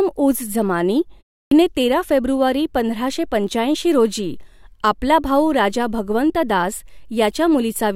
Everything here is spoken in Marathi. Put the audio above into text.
उझ झमानी हिने तेरा फेब्रुवारी पंधराशे पंचाऐंशी रोजी आपला भाऊ राजा भगवंत दास याच्या मुलीचा